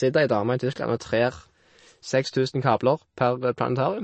sitter ei dame i Tyskland og trer seks tusen kabler per planetarium.